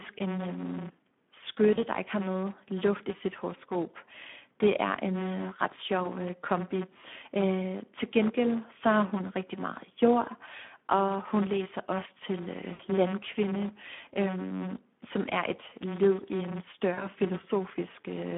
en øh, skytte, der ikke har noget luft i sit horoskop. Det er en øh, ret sjov øh, kombi. Øh, til gengæld så har hun rigtig meget jord, og hun læser også til øh, Landkvinde, øh, som er et led i en større filosofisk øh,